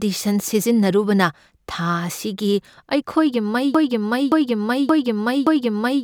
condition ꯁꯤꯖꯤꯟꯅꯔꯨꯕꯅ ꯊꯥ ꯑꯁꯤꯒꯤ ꯑꯩꯈꯣꯏꯒꯤ ꯃꯩꯒꯤ